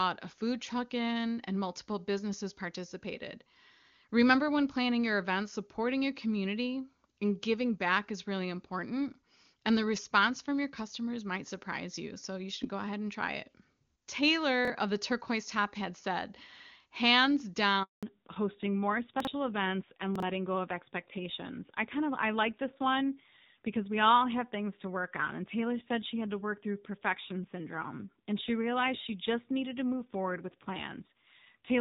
a food truck in and multiple businesses participated. Remember when planning your events, supporting your community and giving back is really important, and the response from your customers might surprise you, so you should go ahead and try it. Taylor of the Turquoise Top Hat said, hands down hosting more special events and letting go of expectations. I kind of I like this one because we all have things to work on and Taylor said she had to work through perfection syndrome and she realized she just needed to move forward with plans. Taylor